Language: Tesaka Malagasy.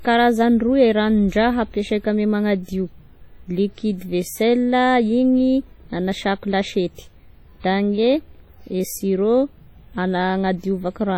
karazany roy ranon-draha apesaiko amy magnadio: liquide vaisselle igny anasako lasety, da gne e sur'eau ana- anadiovako